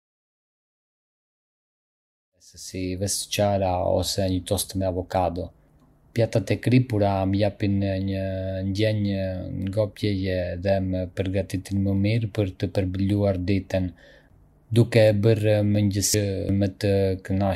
preferoja të kisha ushqim të kripur për mëngjes, si vezë të çara ose një tost me avokado. Pjatat e kripura më japin një ndjenjë ngopjeje dhe më përgatitin më mirë për të përballuar ditën, duke e bërë mëngjesin më të